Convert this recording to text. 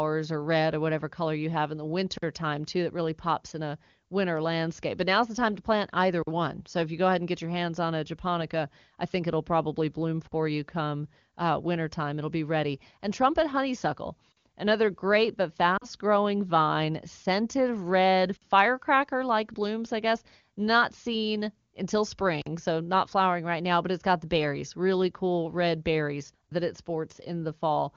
or red or whatever color you have in the winter time too that really pops in a winter landscape. But now's the time to plant either one. So if you go ahead and get your hands on a japonica, I think it'll probably bloom for you come uh, wintertime. It'll be ready. And trumpet honeysuckle. Another great but fast growing vine, scented red, firecracker like blooms, I guess, not seen until spring, so not flowering right now, but it's got the berries, really cool red berries that it sports in the fall.